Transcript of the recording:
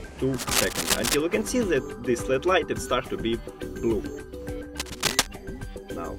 2 seconds until you can see that this LED light it start to be blue. Now,